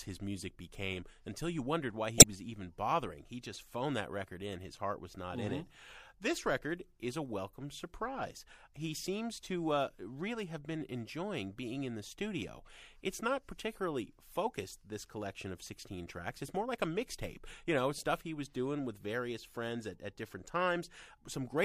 his music became until you wondered why he was even bothering. He just phoned that record in, his heart was not mm-hmm. in it. Mm-hmm. This record is a welcome surprise. He seems to uh, really have been enjoying being in the studio. It's not particularly focused, this collection of 16 tracks. It's more like a mixtape, you know, stuff he was doing with various friends at, at different times times. Some great